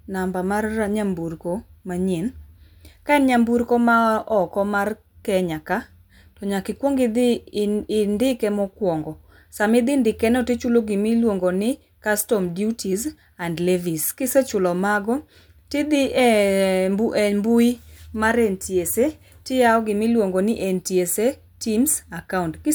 namba mar nyamburko manyien, ka nyamburko maya oko mar Kenya ka to nyaka ikuong idhi indike mokongo, sama idhi ndike to ichulo gima iluongo ni custom duty and levies. Kisechulo mago to idhi e mbui mar NTSA to iyao gima iluongo ni NTSA tims akaunt. Ka